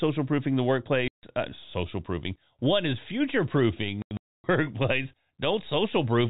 social proofing the workplace, uh, social proofing. One is future proofing the workplace. Don't social proof